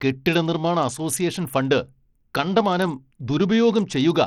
കെട്ടിടനിർമ്മാണ association fund കണ്ടമാനം ദുരുപയോഗം ചെയ്യുകാ.